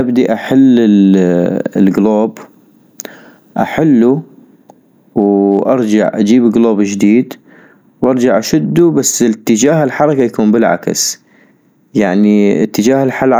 ابدي احل الكلوب ، وارجع اجيب كلوب جديد، وارجع اشدو بس اتجاه الحركة يكون بالعكس، يعني اتجاه الحل